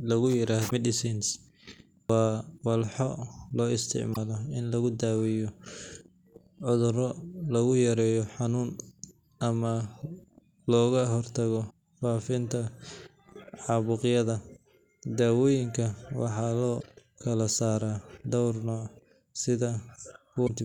lagu yiraahdo medicines, waa walxo loo isticmaalo in lagu daaweeyo cudurro, lagu yareeyo xanuun, ama looga hortago faafitaanka caabuqyada. Dawooyinka waxaa loo kala saaraa dhowr nooc sida kuwa